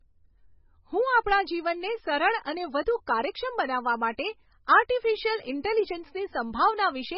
હું આપણા જીવનને સરળ અને વધુ કાર્યક્ષમ બનાવવા માટે આર્ટિફિશિયલ ઈન્ટેલિજન્સની સંભાવના વિશે